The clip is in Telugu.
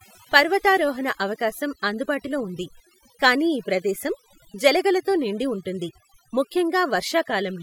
పర్వతారోహణ అవకాశం అందుబాటులో ఉంది, కానీ ఈ ప్రదేశం జలగలతో నిండి ఉంటుంది, ముఖ్యంగా వర్షాకాలంలో.